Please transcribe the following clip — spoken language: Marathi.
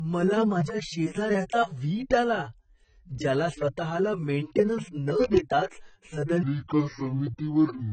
मला माझ्या शेजाऱ्याचा वीट आला, ज्याला स्वतहाला मेंटेनन्स न देताच सदनिका समितीवर